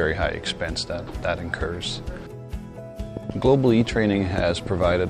high expense that that incurs. Global e-training has provided